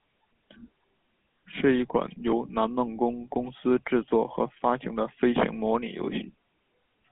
是一款由南梦宫公司制作和发行的飞行模拟游戏。